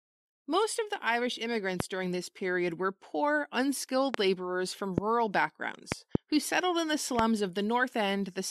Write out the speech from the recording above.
Most of the Irish immigrants during this period were poor, unskilled laborers from rural backgrounds who settled in the slums of the North End, the